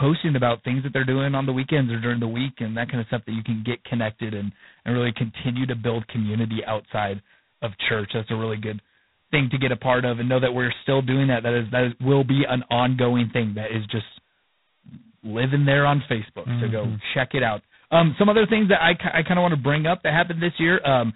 posting about things that they're doing on the weekends or during the week and that kind of stuff that you can get connected and and really continue to build community outside of church. That's a really good thing to get a part of and know that we're still doing that. That is that is, will be an ongoing thing that is just living there on Facebook. So go mm-hmm. check it out. Um, some other things that I, I kind of want to bring up that happened this year. Um,